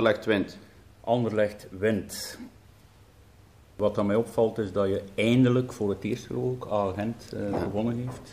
Anderlecht wint. Anderlecht wint. Wat aan mij opvalt is dat je eindelijk voor het eerst ook Gent eh, gewonnen heeft.